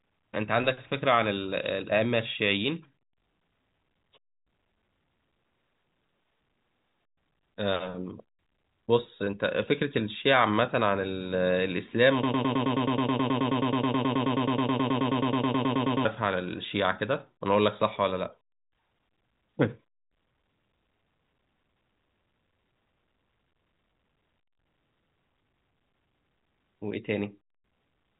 أنت عندك فكرة عن ال- الأئمة الشيعيين آه، بص أنت فكرة الشيعة عامة عن ال- الإسلام عارفها عن الشيعة كده وأنا أقول لك صح ولا لأ وايه تاني